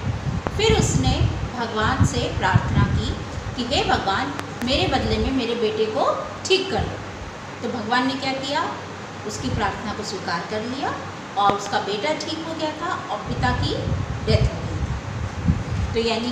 फिर उसने भगवान से प्रार्थना की कि हे भगवान मेरे बदले में मेरे बेटे को ठीक कर दो तो भगवान ने क्या किया उसकी प्रार्थना को स्वीकार कर लिया और उसका बेटा ठीक हो गया था और पिता की डेथ हो गई थी तो यानी